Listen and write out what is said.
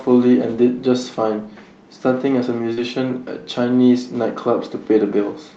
fully and did just fine starting as A musician at Chinese nightclubs to pay the bills